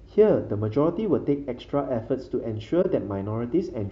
here the majority will take extra efforts to ensure that minorities enjoy